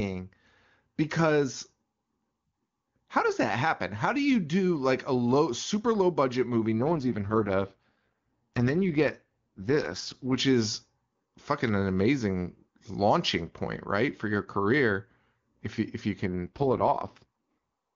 because how does that happen? How do you do like a low, super low budget movie no one's even heard of, and then you get this, which is fucking an amazing launching point, right, for your career if you, if you can pull it off.